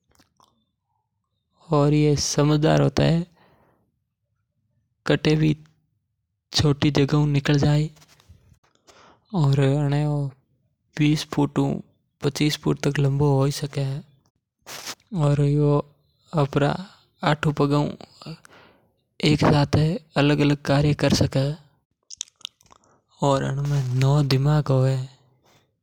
और ऐ कई भी छोटी जगह हुं निकल जायी।